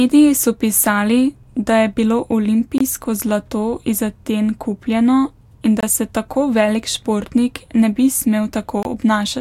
Mediji so pisali, da je bilo olimpijsko zlato iz Aten kupljeno in da se tako velik športnik ne bi smel tako obnašati.